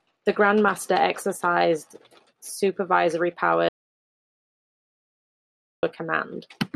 The grandmaster exercised supervisory powers a command.